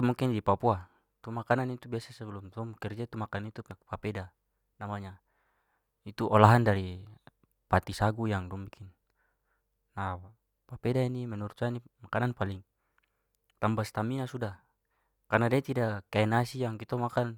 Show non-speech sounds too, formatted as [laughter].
mungkin di papua. Itu makanan itu biasa sebelum tong kerja itu makan itu enak. Papeda namanya. Itu olahan dari pati sagu yang. [unintelligible] A, papeda ini menurut saya ni makanan paling tambah stamina sudah karena dia tidak kayak nasi yang kitong makan